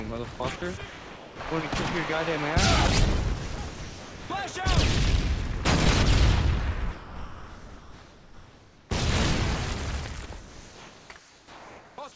motherfucker. Want to kick your goddamn ass? Flash out! Tossing